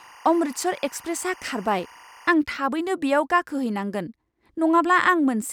अमृतसर एक्सप्रेसआ खारबाय! आं थाबैनो बेयाव गाखोहैनांगोन, नङाब्ला आं मोनसे